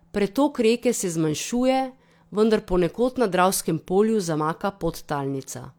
Pretok reke se zmanjšuje, vendar ponekod na Dravskem polju zamaka podtalnica.